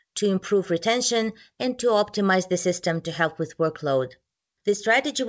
to improve retention and to optimize the system to help with workload. The strategy